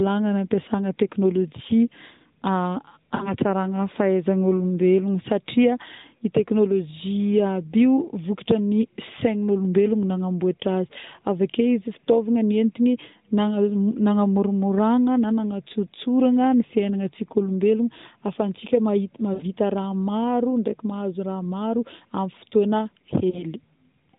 ny ampiasagna teknolojy˂hesitation˃ hanatsaragna ny fahaizagn'olombelogno satria io teknolojy aby io vokatrign'ny saign'olombelogno nagnamboatra azy, aveke izy fitaovagna nentigny nagnamoramoragna na nanatsotsoragna ny fiaignantsika olombelogno afahantsika mavita raha maro ndraiky mahazo raha maro amin'ny fotôgna hely